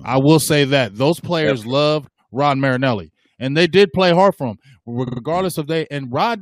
I will say that those players loved Rod Marinelli, and they did play hard for him, regardless of they. And Rod